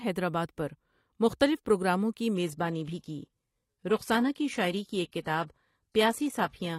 حیدرآباد پر مختلف پروگراموں کی میزبانی بھی کی رخسانہ کی شاعری کی ایک کتاب پياسی ساڀھیاں